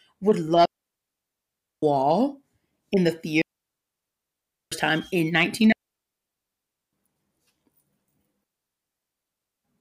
would love wall in the theaters first time in 1999